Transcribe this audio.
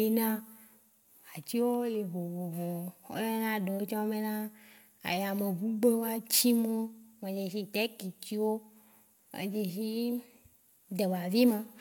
melina, atsi wo l vovovo. O yɔna ɖeo tsã be na aya me ʋugbo be tsi me wo, me dzeshi tek tsi wo, me dzeshi dɛbavi me,